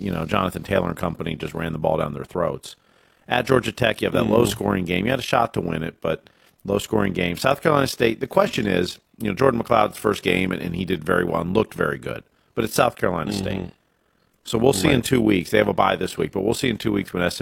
you know, Jonathan Taylor and company just ran the ball down their throats. At Georgia Tech, you have that mm. low scoring game. You had a shot to win it, but low scoring game. South Carolina State, the question is, you know, Jordan McCloud's first game, and, and he did very well and looked very good, but it's South Carolina mm-hmm. State. So we'll see right. in two weeks. They have a bye this week, but we'll see in two weeks when